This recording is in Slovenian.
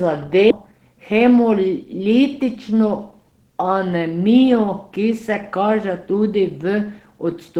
za dedno hemolitično anemijo, ki se kaže tudi v